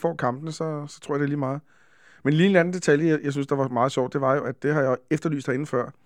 får kampene, så, så tror jeg, det er lige meget. Men lige en anden detalje, jeg, jeg synes, der var meget sjovt, det var jo, at det har jeg efterlyst herinde før.